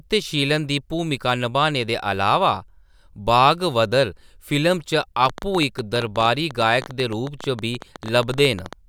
सत्यशीलन दी भूमिका नभाने दे अलावा, भागवदर फिल्म च आपूं इक दरबारी गायक दे रूप च बी लभदे न।